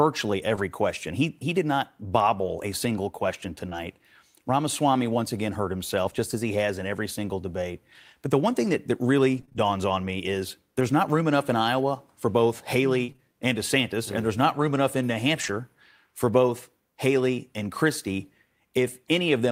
virtually every question. He, he did not bobble a single question tonight. Ramaswamy once again hurt himself, just as he has in every single debate. But the one thing that, that really dawns on me is there's not room enough in Iowa for both Haley and DeSantis, and there's not room enough in New Hampshire for both Haley and Christie if any of them